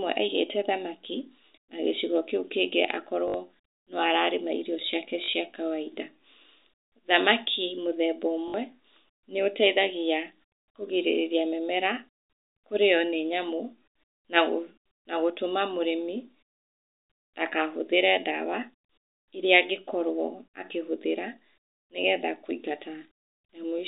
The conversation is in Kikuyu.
aigĩte thamaki na gĩcigo kĩu kĩngĩ akorwo no ararĩma irio ciake cia kawaida. Thamaki mũthemba ũmwe nĩũteithagia kũgirĩrĩria mĩmera kũrĩywo nĩ nyamũ nagũ, na gũtũma mũrĩmi ndakahũthĩre ndawa iria angĩkorwo akĩhũthĩra nĩgetha kũingata nyamũ